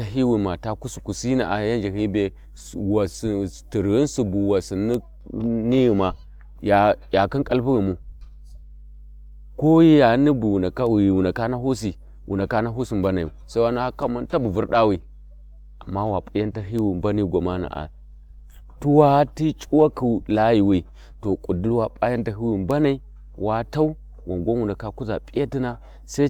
tahiyi wi ma taa kuskusi na’a yau Zhahiyi be tirghun Subu wasiuna tirghum Subu wasinni nighum ya khin ƙalpughuwu ko yani ghi wu ndaka nahusi wu ndaka nahusi mbanayu Sai wa naha kaman tabu vurdawi amma wa p’u yau tahiyi wi mbani gwamana’a tawa ti c’u wakhi Layuwi to ƙudili wa p'a yau tahiy’ wi mbanai wa tan wangwan wu ndaka kuza p’iyatina Sai